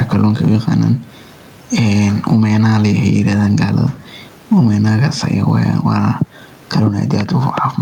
kalunka u yiqanan ee Omena ay yirahdan galada. Omenagas waxa weyaan kalun aad iyo aad u cafimad